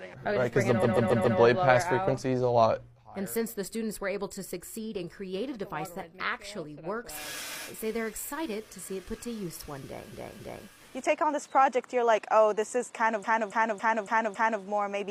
Right, because the blade pass frequency is a lot higher. And since the students were able to succeed and create a device that actually works, they say they're excited to see it put to use one day you take on this project, you're like, oh, this is kind of more maybe